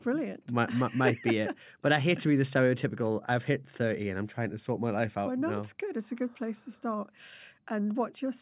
Brilliant. Might, might, might be it. But I hate to be the stereotypical. I've hit 30 and I'm trying to sort my life out. Well, no, now. it's good. It's a good place to start. And what's your